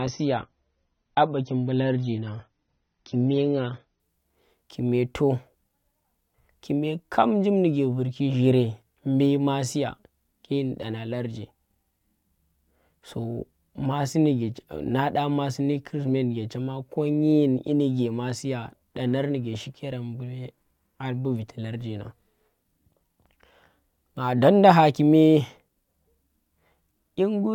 masiya a ɓaki mbu larji nagn kume ngah, kume to kume kab njim ndike virki zhire mbe masiya ke ndi ɗana larji, so masi ndike nang ɗan masi ndi christimet ndike chema kor nyi yin kyi ndike masiya danar ndike shiki yerem mbe har mbu viti larji nang. Nga dat nda ha kume, kyi ngura